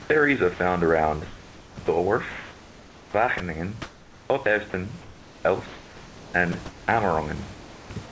Ferries are found near Doorwerth, Wageningen, Opheusden, Elst and Amerongen.